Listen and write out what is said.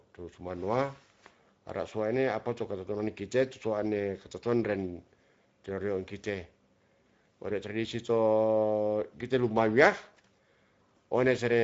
suwanua ra suwa'ne apa to katatonan kite cocoane katotoan ren kite ore tradisi to kite lu mawiya one sere